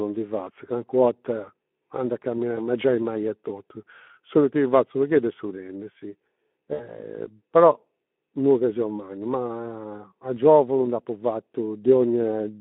non ndi fatzu, calincuna 'orta andu a camminai ma giai mai a totu. Su chi fatzu u' pogheddu est su tennis. Però ca seu mannu, ma a giovunu nd'apu fatu de onnia,